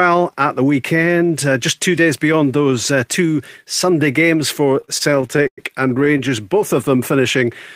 well at the weekend, uh, just two days beyond those uh, two Sunday games for Celtic and Rangers, both of them finishing